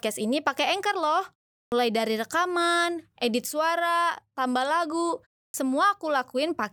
ini pakai Anchor loh. Mulai dari rekaman, edit suara, tambah lagu, semua aku lakuin pakai